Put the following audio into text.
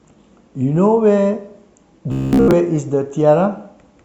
you know where do you know where is The Tiara